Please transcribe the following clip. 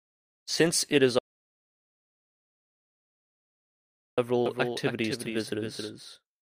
Since it is a several activities to visitors.